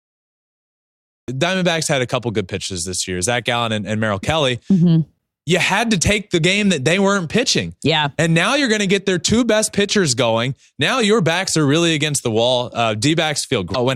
Diamondbacks had a couple good pitches this year Zac Gallen and, and Merrill Kelly. Mm-hmm. You had to take the game that they weren't pitching. Yeah. And now you're going to get their two best pitchers going. Now your backs are really against the wall. Uh, D backs feel about